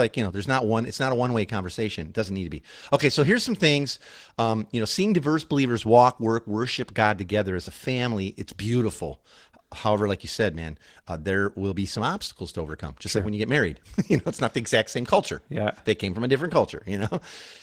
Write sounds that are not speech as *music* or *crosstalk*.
like, you know, there's not one, it's not a one way conversation. It doesn't need to be. Okay, so here's some things. Um, you know, seeing diverse believers walk, work, worship God together as a family, it's beautiful. However, like you said, man, uh, there will be some obstacles to overcome, just sure. like when you get married. *laughs* you know, it's not the exact same culture. Yeah. They came from a different culture, you know? *laughs*